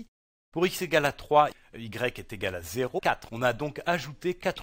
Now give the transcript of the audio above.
Pour x égale à 3, y est égal à 0. 4. On a donc ajouté 4